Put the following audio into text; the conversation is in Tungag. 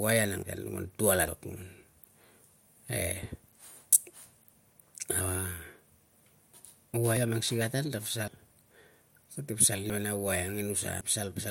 waia kate anutuman dual arigek tuman e waia mang sikei a tan te pasal ninia vanang a waia ang e nusa, pasal,